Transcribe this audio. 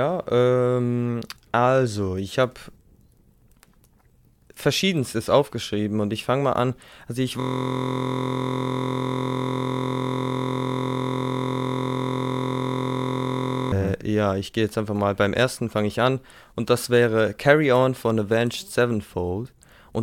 Ja, ähm, also, ich habe verschiedenstes aufgeschrieben und ich fange mal an. Also ich äh, mhm. ja, ich gehe jetzt einfach mal beim ersten fange ich an und das wäre Carry On von Avenged Sevenfold. Und